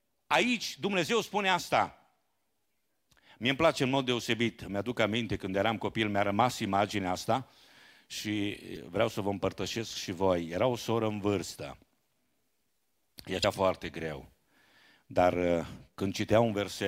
aici Dumnezeu spune asta. Mie îmi place în mod deosebit, mi-aduc aminte când eram copil, mi-a rămas imaginea asta și vreau să vă împărtășesc și voi. Era o soră în vârstă. Ea citea foarte greu. Dar uh, când citea un verset